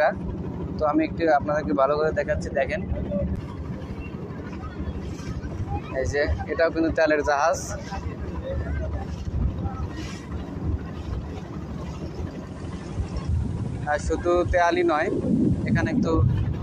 তো আমি একটু আপনাদেরকে ভালো করে দেখাচ্ছি দেখেন এই যে এটাও কিন্তু তেলের জাহাজ আর শুধু তেয়ালি নয় এখানে কিন্তু